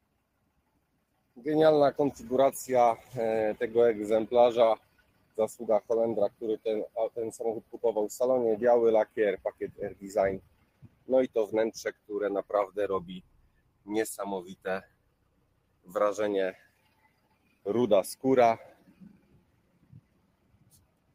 Genialna konfiguracja e, tego egzemplarza. Zasługa Holendra, który ten, ten samochód kupował w salonie. Biały lakier, pakiet Air Design. No i to wnętrze, które naprawdę robi niesamowite wrażenie ruda skóra.